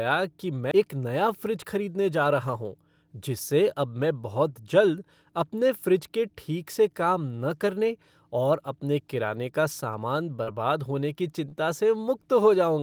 गया कि मैं एक नया फ़्रिज खरीदने जा रहा हूँ जिससे अब मैं बहुत जल्द अपने फ्रिज के ठीक से काम न करने और अपने किराने का सामान बर्बाद होने की चिंता से मुक्त हो जाऊँगा।